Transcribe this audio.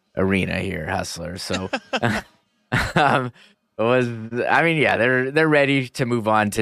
Arena here, Hustler. So um, was I mean, yeah, they're they're ready to move on to